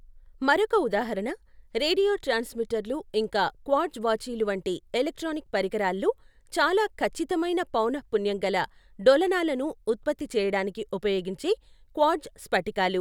మరొక ఉదాహరణ రేడియో ట్రాన్స్మిటర్లు ఇంకా క్వార్ట్జ్ వాచీలు వంటి ఎలక్ట్రానిక్ పరికరాలలో చాలా ఖచ్చితమైన పౌనఃపున్యం గల డోలనాలను ఉత్పత్తి చేయడానికి ఉపయోగించే క్వార్ట్జ్ స్ఫటికాలు.